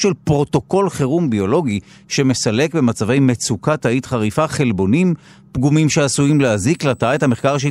של פרוטוקול חירום ביולוגי שמסלק במצבי מצוקה תאית חריפה חלבונים פגומים שעשויים להזיק לתא. את המחקר